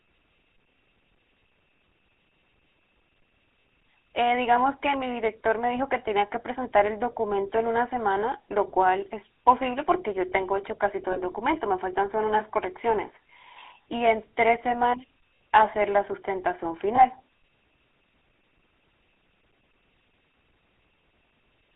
eh, digamos que mi director me dijo que tenía que presentar el documento en una semana, lo cual es posible porque yo tengo hecho casi todo documento, me faltan solo unas correcciones. Y en tres semanas hacer la sustentación final.